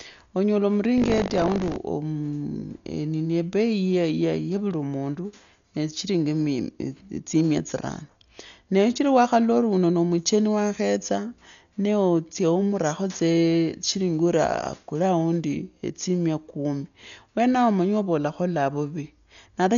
onyora muringeti aundi omuu ebei ya yavuli mundu neet tsishiringi tsi mia tsirano nee sichira ewe wakholaloka ano no mchani wektsa, nee otsia umurakho tsa tsishiringi akule aundi etsi mia kumi, wenao amanye avaolakholaa vuvi, ata